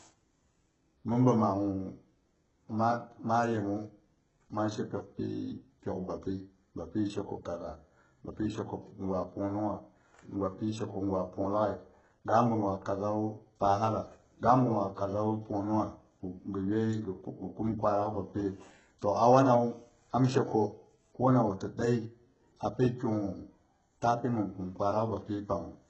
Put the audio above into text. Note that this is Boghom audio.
min bi ma. gu ma yemu ma she piyok pi bapi, bapi sheko kaza bapi she ko gwa pung nungha, bapi sheko gwa pung laaghai ga bi gwa kazawu pahara, ga bi gwa kazawu pung nungha ghi yuwai ghi kum kwarak bapiye. To awanawu am she ke kuno ti ɗai api kigu ta pi hin kum kwarau bapi panghu